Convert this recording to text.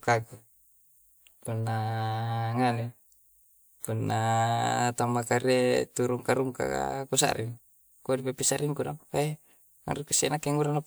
kargo. Punnaa nganne, punna tomakaree turukarungka kosa're konfe pisaringo do' arre kosenna kenguru noppo